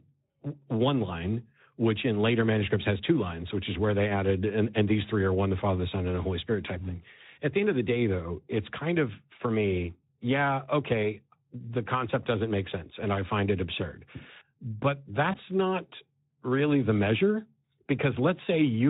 one line, which in later manuscripts has two lines, which is where they added, and, and these three are one, the Father, the Son, and the Holy Spirit type mm-hmm. thing. At the end of the day, though, it's kind of for me, yeah, okay, the concept doesn't make sense and I find it absurd. But that's not really the measure. Because let's say you